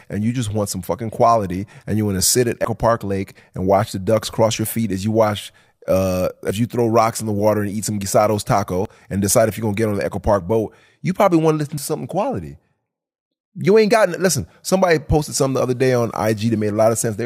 and you just want some fucking quality and you want to sit at Echo Park Lake and watch the ducks cross your feet as you watch uh, if you throw rocks in the water and eat some guisados taco and decide if you're gonna get on the Echo Park boat, you probably want to listen to something quality. You ain't gotten it. Listen, somebody posted something the other day on IG that made a lot of sense. They